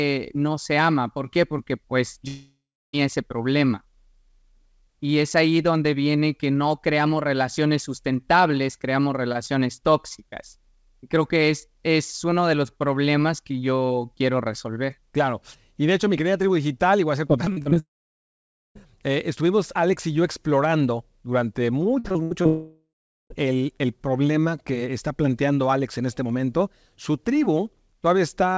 no se ama. ¿Por qué? Porque pues yo tenía ese problema. Y es ahí donde viene que no creamos relaciones sustentables, creamos relaciones tóxicas. creo que es, es uno de los problemas que yo quiero resolver. Claro. Y de hecho, mi querida tribu digital, y voy a ser totalmente honesto eh, estuvimos Alex y yo explorando durante muchos, muchos, el, el problema que está planteando Alex en este momento. Su tribu todavía está